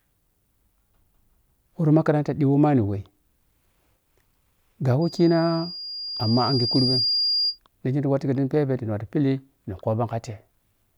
wɔ makaranta ɗhiyo manni wɔ go wɛkina amma anghe kurɓe mikye tiwattuh kheɗin pheɓhe tini watu pulli ni khobonkate